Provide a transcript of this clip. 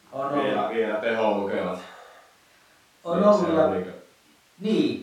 on ollut. Vielä, vielä teho lukevat. On niin ollut ja niin kuin... Niin,